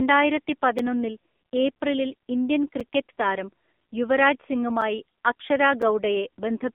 രണ്ടായിരത്തിപതിനൊന്നില്‍ ഏപ്രിലിൽ Indian cricket താരം യുവരാജ് സിംഗുമായി അക്ഷര ഗൗഡയെ